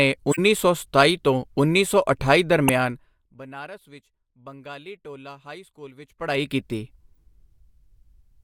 ਉੱਨੀ ਸੌ ਸਤਾਈ ਤੋਂ ਉੱਨੀ ਸੌ ਅਠਾਈ ਦਰਮਿਆਨ ਬਨਾਰਸ ਵਿੱਚ ਬੰਗਾਲੀਟੋਲਾ ਹਾਈ ਸਕੂਲ ਵਿੱਚ ਪੜ੍ਹਾਈ ਕੀਤੀ।